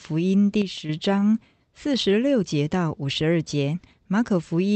福音第十章四十六节到五十二节。马可福